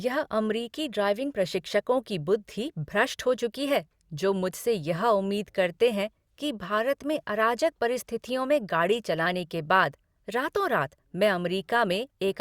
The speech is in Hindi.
यह अमरीकी ड्राइविंग प्रशिक्षकों की बुद्धि भ्रष्ट हो चुकी है जो मुझसे यह उम्मीद करते हैं कि भारत में अराजक परिस्थितियों में गाड़ी चलाने के बाद रातोंरात मैं अमरीका में एक